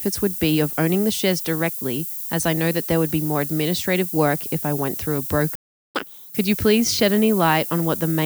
would be of owning the shares directly, as I know that there would be more administrative work if I went through a broker. Could you please shed any light on what the main